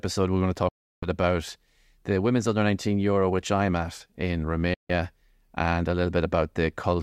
episode, we're going to talk about the Women's Under 19 Euro, which I'm at in Romania and a little bit about the